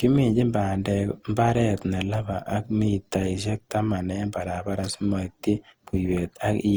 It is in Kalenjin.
Kiminjin bandek mbaret nelaba ago mitaisiek taman en barabara simoityi buiwet ak